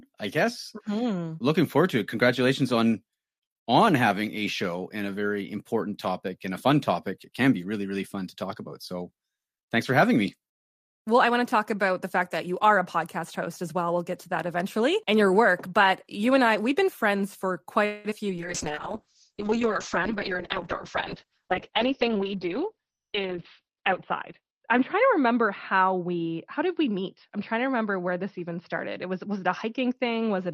I guess. Mm-hmm. Looking forward to it. Congratulations on on having a show and a very important topic and a fun topic. It can be really really fun to talk about. So, thanks for having me. Well, I want to talk about the fact that you are a podcast host as well. We'll get to that eventually and your work, but you and I, we've been friends for quite a few years now. Well, you are a friend, but you're an outdoor friend. Like anything we do is outside. I'm trying to remember how we how did we meet? I'm trying to remember where this even started. It was was it a hiking thing? Was it